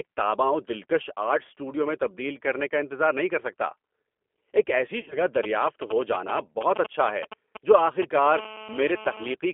تاباں و دلکش art studio میں تبدیل کرنے کا انتظار نہیں کر سکتا۔ ایک ایسی جگہ دریافت ہو جانا بہت اچھا ہے جو آخر کار میرے تخلیقی